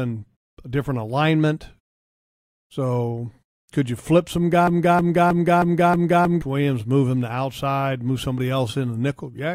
a different alignment. So could you flip some guys? Williams, move him to outside, move somebody else in the nickel? Yeah,